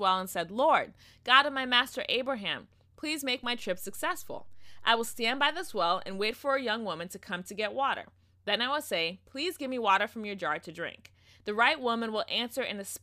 well and said, Lord, God of my master Abraham, please make my trip successful. I will stand by this well and wait for a young woman to come to get water. Then I will say, Please give me water from your jar to drink. The right woman will answer in a